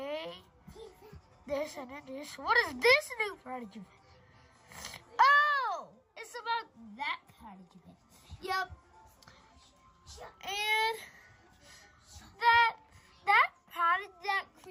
This and then this. What is this new prodigy Oh! It's about that prodigy Yep. And that that prodigy that